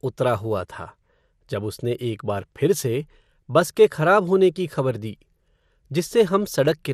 उतरा हुआ था जब उसने एक बार फिर से बस के खराब होने की खबर दी, जिससे हम सड़क